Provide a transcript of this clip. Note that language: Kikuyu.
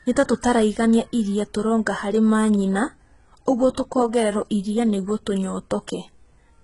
nĩtatũraigania iria tũronga harĩ manyina, ũguo tũkongererwo iria nĩguo tũnyotoke.